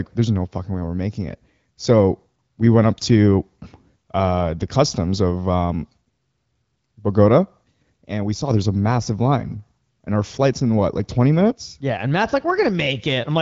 like, there's no fucking way we're making it. So we went up to uh, the customs of um, Bogota and we saw there's a massive line. And our flight's in what, like 20 minutes? Yeah. And Matt's like, we're going to make it. I'm